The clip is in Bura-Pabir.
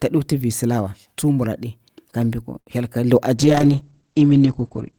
taɗi wuf vi silarwa tsu bura ɗin, hyel ki thlu ajiya ni, imir ni ki kuri,